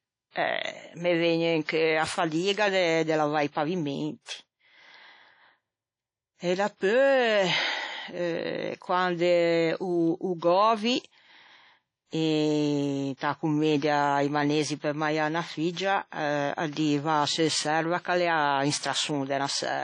eh me vëgne in cheu a fadiga de lavâ i pavimenti e dapeu quande o Govi inta commedia “I manezzi pe maiâ unna figgia” o diva a seu serva ch'a l'ea un strasson de unna